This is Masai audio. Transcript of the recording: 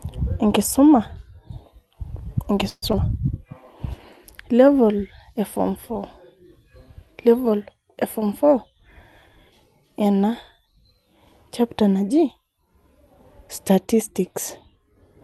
enkisuma. Level e form four. level e form four ena chapter naji statistics